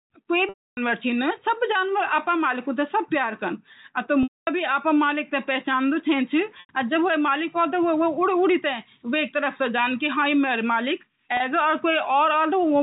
रक्षा तंत्र का रूप मा शल्यक या हैझोग खतरा मा पड़ना पर अपना शरीर ते छोटी छोटी गेंदों मा छिपे दिंदु जैसी उंकी रीढ़ की हड्डी भैर की तरफ ए जांदी, ये सी शिकारी उन्ते या उंका अंगों